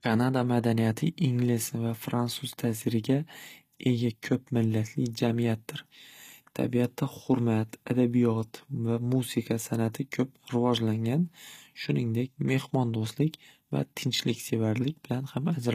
Kanada madaniyati ingliz va fransuz ta'siriga ega ko'p millatli jamiyatdir tabiatda xurmat adabiyot va musiqa san'ati ko'p rivojlangan shuningdek mehmondo'stlik va tinchliksevarlik bilan ham